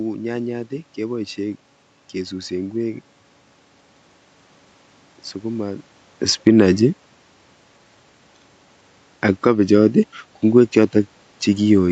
nyanyat, keboishe kesuse ingwek, sukuma, spinach ak kabichot, ingwek chotok chekioi.